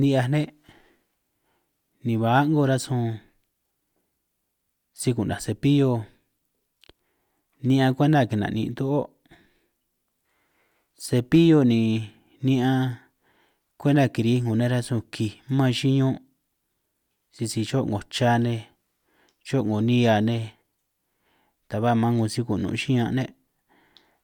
Ni'hiaj ne' ni ba a'ngo rasun si ku'naj sepillo ni'ñan kwenta kina'nin' du'huo', sepillo ni ni'ñan kwenta kirij 'ngo nej rasun kij man chi'i ñun', sisi cho' 'ngo cha nej cho 'ngo nihia nej ta ba ma'an 'ngo si kunu' chi'i ñan' ne',